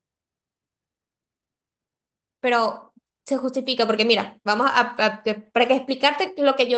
pero se justifica porque mira, vamos a, a- te- para que explicarte lo que yo